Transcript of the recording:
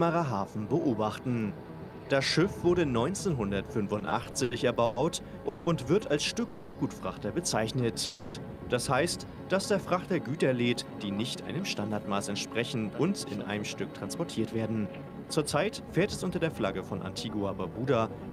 Wismarer Hafen beobachten. Das Schiff wurde 1985 erbaut und wird als Stückgutfrachter bezeichnet. Das heißt, dass der Frachter Güter lädt, die nicht einem Standardmaß entsprechen und in einem Stück transportiert werden. Zurzeit fährt es unter der Flagge von Antigua Barbuda,